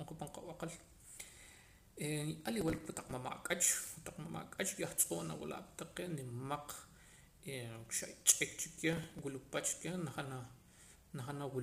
qa pan qab'aqel al igual kotaq mama' ak'ach tan mama' ak'ach ya tz'oo' nawila' pa taqee' nimaq xa' ch'ik cha keh wul pach keh najaam najam nawulam